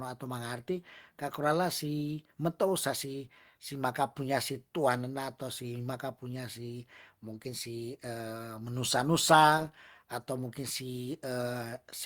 atu mangarti kakurala si metou sasi si maka punya si tuan nenato si makapunya si mungkin si menusa nusa ato mungkin si